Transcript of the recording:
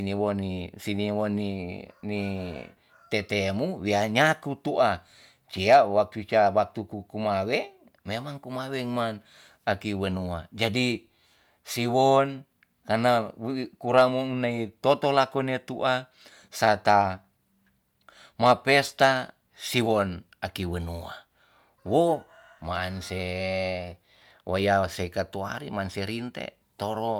woni sini woni ni tete mu wea nyaku tu'a sia waktu sia waktu ku kumaweng memang kumaweng man aki wenua jadi siwon tana wu kuramong nae totola kone tu'a sata ma pesta siwon aki wenua wo manse wea seka tuari manse rinte toro